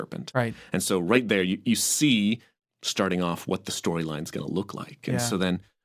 serpent right and so right there you, you see starting off what the storyline's going to look like and yeah. so then